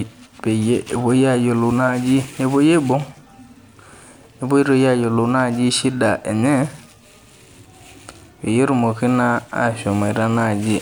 peyie ewuoi ayiolou naji nepuoi aibung', nepuoi toi ayiolou naji shida eh enye peyie etumoki naa ashomoita naji